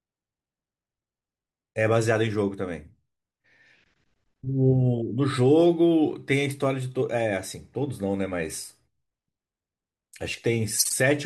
É baseado em jogo também. No, no jogo tem a história de. To... É, assim, todos não, né? Mas acho que tem sete